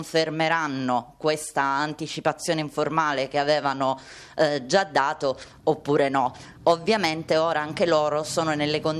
confermeranno questa anticipazione informale che avevano eh, già dato oppure no. Ovviamente ora anche loro sono nelle